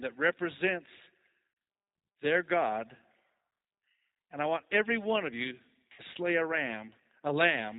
that represents their God, and I want every one of you slay a ram, a lamb,